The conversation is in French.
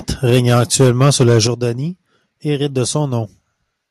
régnant actuellement sur la Jordanie, hérite de son nom.